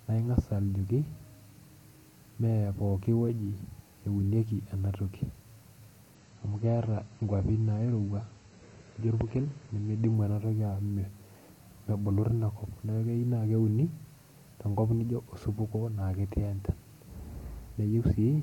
naa ing'as aliki mee pokiwueji eunieki enatoki amu keeta inkuapi nairowua nijio orpurkel nimidimu enatoki au me mebulu tinakop niaku keyieu naa keuni tenkop nijio osupuko naa ketii enchan neyieu sii